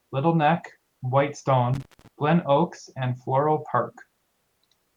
Little Neck, Whitestone, Glen Oaks, and Floral Park.